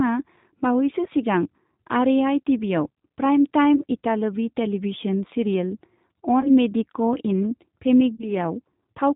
बावैसो सिगां आरएआइ टिभिआव प्राइम टाइम इतालवी टेलिभिजन सिरियेल, अन मेडिक' इन फेमिग्लियाआव फाव